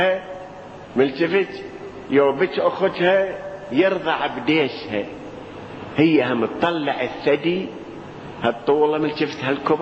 ملتفت يوبت أختها يرضع بديسها هي هم تطلع الثدي هالطولة ملتفت هالكبرى